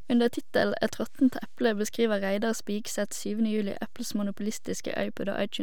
Under tittelen "Et råttent eple" beskriver Reidar Spigseth 7. juli Apples monopolistiske iPod- og